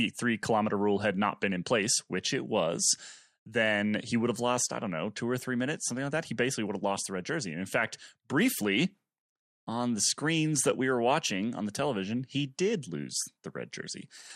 the three kilometer rule had not been in place, which it was, then he would have lost, I don't know, two or three minutes, something like that. He basically would have lost the red jersey. And in fact, briefly on the screens that we were watching on the television, he did lose the red jersey.